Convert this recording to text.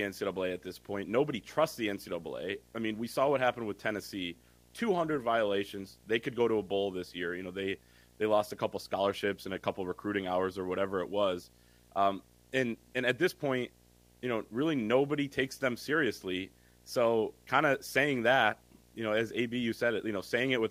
NCAA at this point. Nobody trusts the NCAA. I mean, we saw what happened with Tennessee. 200 violations. They could go to a bowl this year. You know, they they lost a couple scholarships and a couple recruiting hours or whatever it was. Um, and and at this point, you know, really nobody takes them seriously. So kind of saying that, you know, as AB you said it, you know, saying it